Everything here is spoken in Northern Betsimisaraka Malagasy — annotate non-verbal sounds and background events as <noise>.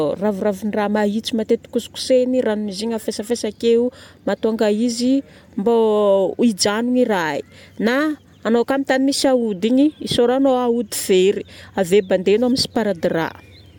<hesitation> raviravin-draha mahitso. Matetiky kosokosehagna ranon'izy igny, afesafesaka eo mahatonga izy mbô hijanona i rà igny na anao koa amin'ny tany misy aody igny, isôranao aody fery. Ave bandenao amin'ny sparadrap.